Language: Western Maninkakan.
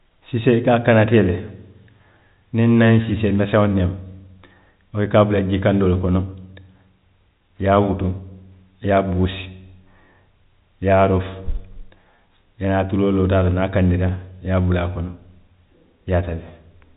Siisee i ka a kanatee le, niŋ n na ñiŋ siisee meseŋolu lemu, wo i ka a bula jii kandoo le kono, i ye a wutu, i ye a buusi, i ye a roofu, i ye naa tuloo loo taa to niŋ a kandita, i ye a bula a kono, i ye a tabi